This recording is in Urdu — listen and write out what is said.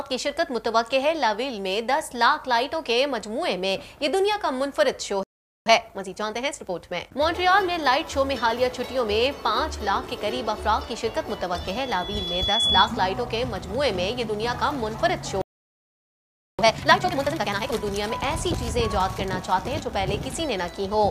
کی شرکت متوقع ہے لاویل میں دس لاکھ لائٹوں کے مجموعے میں یہ دنیا کا منفرد شو ہے مزید جانتے ہیں اس رپورٹ میں مونٹریال میں لائٹ شو میں حالیہ چھٹیوں میں پانچ لاکھ کے قریب افراد کی شرکت متوقع ہے لاویل میں دس لاکھ لائٹوں کے مجموعے میں یہ دنیا کا منفرد شو ہے لائٹ شو کے منتظم کا کہنا ہے کہ وہ دنیا میں ایسی چیزیں ایجاد کرنا چاہتے ہیں جو پہلے کسی نے نہ کی ہو